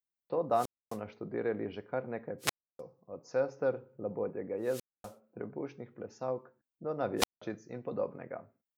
Do naštudirali že kar nekaj od Sester, labodjega trebušnih plesalk do navijačic in podobnega.